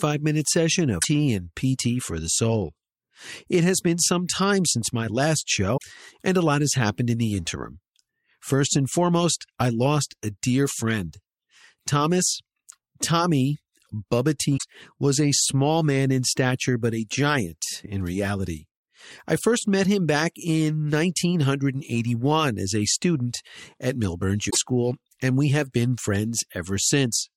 minute session of OT and PT for the soul. It has been some time since my last show, and a lot has happened in the interim. First and foremost, I lost a dear friend. Thomas, Tommy, Bubba T. was a small man in stature, but a giant in reality. I first met him back in 1981 as a student at Millburn School, and we have been friends ever since.